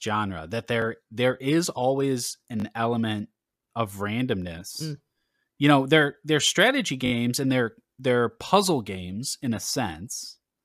genre that there there is always an element of randomness. Mm. You know, they're they're strategy games and they're they're puzzle games in a sense